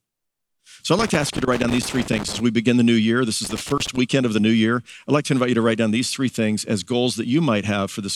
So I'd like to ask you to write down these three things as we begin the new year. This is the first weekend of the new year. I'd like to invite you to write down these three things as goals that you might have for this